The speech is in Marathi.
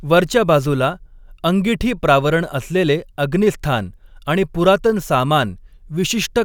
वरच्या बाजूला अंगिठीप्रावरण असलेले अग्निस्थान आणि पुरातन सामान, विशिष्ट